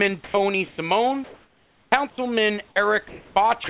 Tony Simone, Councilman Erik Bottcher,